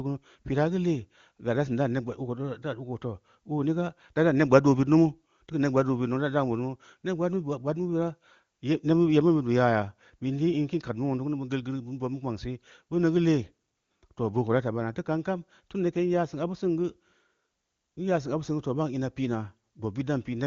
ku, pira geu lee, yara sen dam neb gbaad, oo ko too, oo ni ga, da dan neb gbad oo bid munu, tou keu neb gbad oo bid deu dan oo lumeu, neb gbaad mu bira yeb mu bid a yaaya, bin ī’ in kin kad mu nuong teu ku, bil geul geul bin bobn neu kpang see, beu neu gu lee too boo reu taa baana teu kam kaw, tunda yake īna yaa sin obu sin geu, n yaa sin obu sin geu too baan ima pi’naa, bob bid dan pī’ nebm